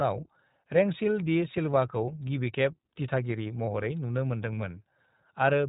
रेंसिल D सिल्वाखौ गिबिखेब दिथागिरि महरै नुनो मोनदोंमोन आरो